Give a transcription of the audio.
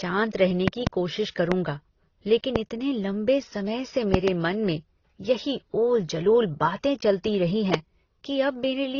शांत रहने की कोशिश करूंगा लेकिन इतने लंबे समय से मेरे मन में यही ऊल जलूल बातें चलती रही हैं कि अब मेरे लिए